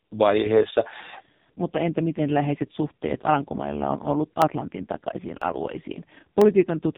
vaiheessa. Mutta entä miten läheiset suhteet Alankomailla on ollut Atlantin takaisiin alueisiin? Politiikan